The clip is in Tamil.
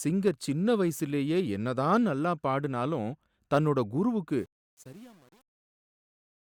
சிங்கர் சின்ன வயசுலயே என்ன தான் நல்லா பாடுனாலும் தன்னோட குருவுக்கு சரியா மரியாதை கொடுக்கத் தெரியலயே!